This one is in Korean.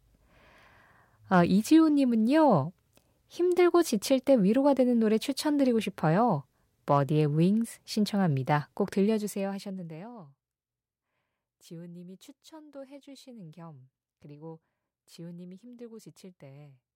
아, 이지호님은요, 힘들고 지칠 때 위로가 되는 노래 추천드리고 싶어요. 버디의 Wings 신청합니다. 꼭 들려주세요 하셨는데요. 지우님이 추천도 해주시는 겸, 그리고 지우님이 힘들고 지칠 때